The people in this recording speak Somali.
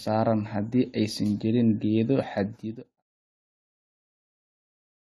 saaran. Haddii aysan jirin geedo xididdo adag leh oo dhulka haya,